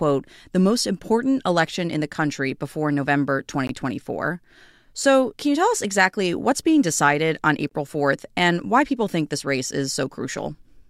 quote, the most important election in the country before November 2024. So, can you tell us exactly what's being decided on April 4th and why people think this race is so crucial?